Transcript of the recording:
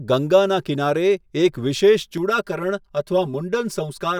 ગંગાના કિનારે, એક વિશેષ ચૂડાકરણ અથવા મુંડન સંસ્કાર